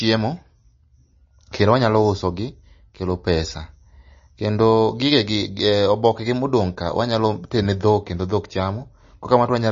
chiemo kendo wanyalo uso gi kelo pesa kendo oboke gi modong' ka wanyalo tero ne dhok kendo dhok chamo kata wanyalo